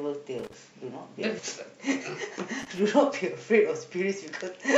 Tales do not be afraid of do not be afraid of spirits